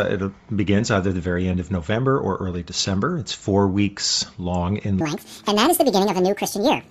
uh, it uh, begins either the very end of November or early December. It's four weeks long in length, and that is the beginning of a new Christian year.